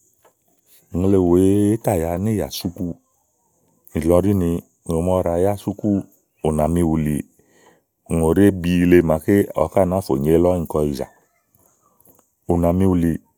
ùŋle wèe é ta ya níìyà súkúù nìlɔ ɖí ni ùŋò màa ɔwɔ ɖa yá súkúù, ù nà mi wùlì ùŋòɖèé bi le màaké ɔwɛ ká nàáa fò nyo ílɔ ányi kɔ ìyìzà. ù nà mi wùlì